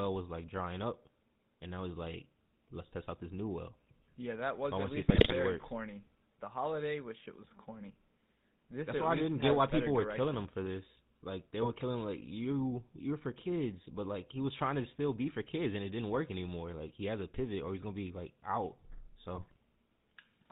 well was like drying up, and now he's like, let's test out this new well. Yeah, that was so at least very worked. corny. The holiday wish it was corny. This That's why I didn't get why people were killing him for this. Like they were killing like you you're for kids, but like he was trying to still be for kids and it didn't work anymore. Like he had to pivot or he's gonna be like out. So